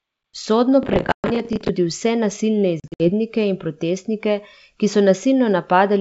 Sodno preganjati tudi vse nasilne izgrednike in protestnike, ki so nasilno napadali